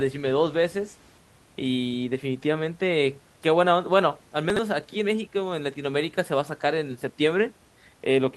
decirme dos veces. Y definitivamente, qué buena onda. Bueno, al menos aquí en México, en Latinoamérica, se va a sacar en septiembre. Eh, lo que